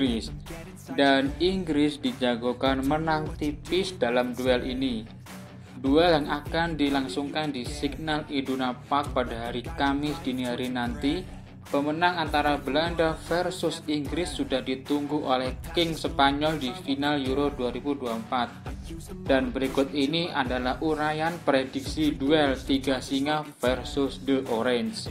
dan Inggris dijagokan menang tipis dalam duel ini. Duel yang akan dilangsungkan di Signal Iduna Park pada hari Kamis dini hari nanti Pemenang antara Belanda versus Inggris sudah ditunggu oleh King Spanyol di final Euro 2024. Dan berikut ini adalah uraian prediksi duel tiga singa versus The Orange.